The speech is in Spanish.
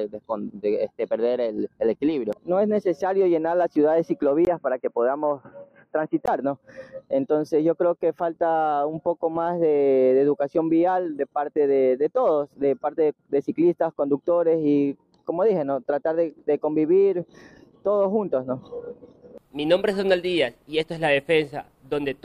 este, este, perder el, equilibrio. No es necesario llenar la ciudad de ciclovías para que podamos transitar, ¿no? Entonces yo creo que falta un poco más de, educación vial de parte de, todos, de parte de, de, ciclistas, conductores y, como dije, ¿no? Tratar de convivir todos juntos, ¿no? Mi nombre es Donald Díaz y esto es La Defensa, donde